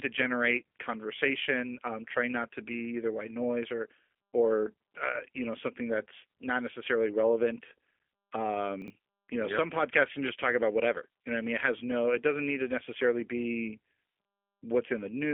to generate conversation, um, trying not to be either white noise or, or uh, you know, something that's not necessarily relevant. Um, you know, yep. some podcasts can just talk about whatever. You know, what I mean, it has no, it doesn't need to necessarily be what's in the news